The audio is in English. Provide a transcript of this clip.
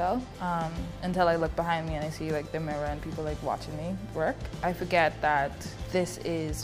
um, until I look behind me and I see like the mirror and people like watching me work. I forget that this is